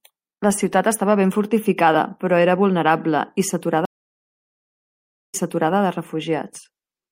La ciutat estava ben fortificada però era vulnerable, i saturada de refugiats.